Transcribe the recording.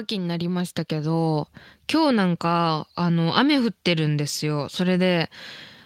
秋になりましたけど今日なんかあの雨降ってるんですよそれで